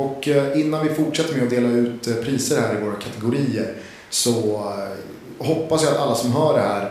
och eh, innan vi fortsätter med att dela ut eh, priser här i våra kategorier så hoppas jag att alla som hör det här